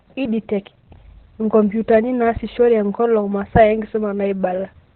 Ed Tech: Inkompyutani naasishore enkolong', masaa enkisuma naaibala.